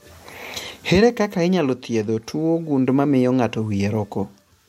Ere kaka inyalo thiedh tuwo gund mamio ng'ato wie roko